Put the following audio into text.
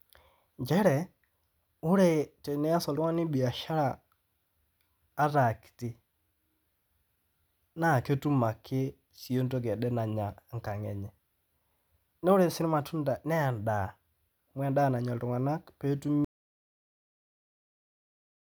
inchere oree teniyas oltungani imbiashara ata aa kiti naa ketum ake entoki ade naya enkang enye, naa ore sii ilmatunda aa endaa nanya ltunganak netumii